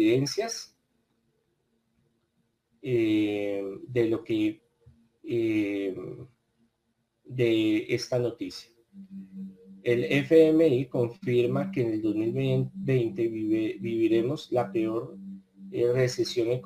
evidencias eh, de lo que eh, de esta noticia. El FMI confirma que en el 2020 viviremos la peor eh, recesión